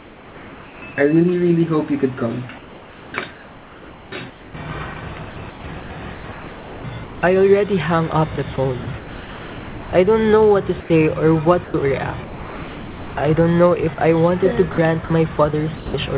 I really, really hope you could come. I already hung up the phone. I don't know what to say or what to react. I don't know if I wanted to grant my father's wish or